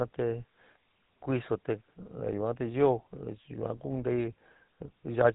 te kuiso te yoe te yeeo, yua kuuin teii yachi